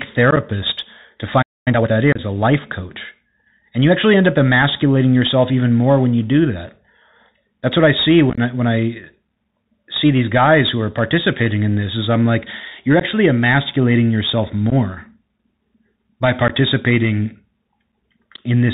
therapist to find out what that is, a life coach. And you actually end up emasculating yourself even more when you do that. That's what I see when I, when I see these guys who are participating in this is I'm like, you're actually emasculating yourself more by participating in